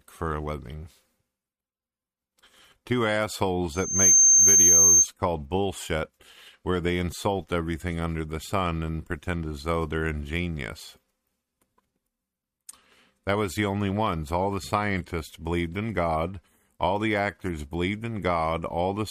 for a living, two assholes that make videos called bullshit where they insult everything under the sun and pretend as though they're ingenious. That was the only ones. All the scientists believed in God all the actors believed in God, all the